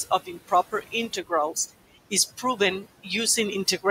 of improper integrals is proven using integration